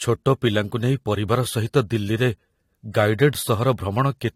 ଛୋଟ ପିଲାଙ୍କୁ ନେଇ ପରିବାର ସହିତ ଦିଲ୍ଲୀରେ ଗାଇଡେଡ଼ ସହର ଭ୍ରମଣ